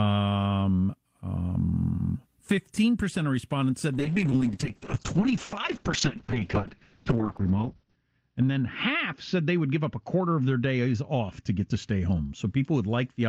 Um, um, 15% of respondents said they'd be willing to take a 25% pay cut to work remote. And then half said they would give up a quarter of their days off to get to stay home. So people would like the